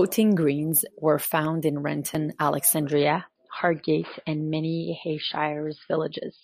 Quoiting greens were found in Renton, Alexandria, Hardgate and many Ayrshire villages.